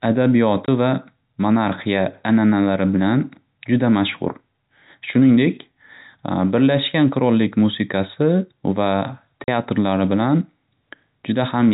adabiyoti va monorxiya ananalari bilan juda mashxur. Shuningdek, Birlashgan Qirollik musiqasi va teatrlari bilan juda ham